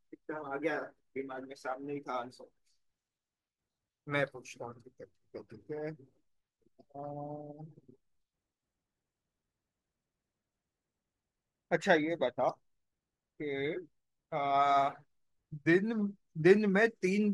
एकदम आ गया दिमाग में सामने ही था आंसर मैं पूछता हूँ ठीक है ठीक है ठीक है। अ, अच्छा ये बता कि अ, दिन दिन में तीन